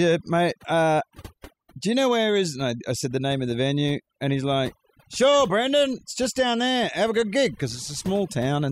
yeah, mate. Uh, do you know where is? And I, I said the name of the venue, and he's like. Sure, Brendon. It's just down there. Have a good gig because it's a small town, and